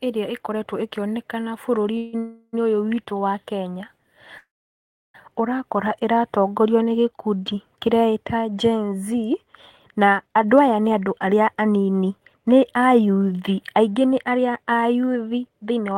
ĩrĩa ĩkoretwo ĩkĩonekana bũrũri-inĩ ũyũ witũ wa kenya, ũrakora ĩratongorio nĩ gĩkundi kĩreĩta GenZ, na andũ aya nĩ andũ arĩa anini, nĩ ayuthi, aingĩ nĩ arĩa ayuthi thĩiniĩ